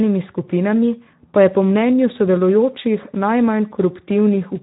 skupinami pa je po mnenju sodelujočih najmanj koruptivnih v